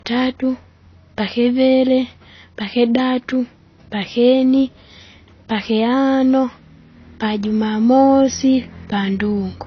pakiviri, pakidatu, pakeni, pakihano, pajumamosi, pandungu.